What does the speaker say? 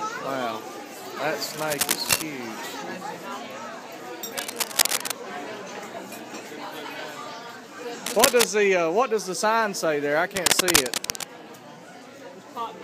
Wow, that snake is huge. What does the uh, what does the sign say there? I can't see it.